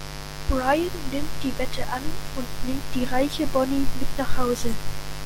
Brian nimmt die Wette an und nimmt die reiche Bonnie mit nach Hause.